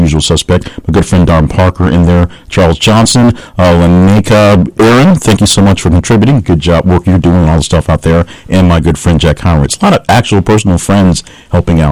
usual suspect. My good friend Darren Parker in there. Charles Johnson, uh, Aaron, thank you so much for contributing. Good job, work you're doing, all the stuff out there. And my good friend Jack Howritz. A lot of actual personal friends helping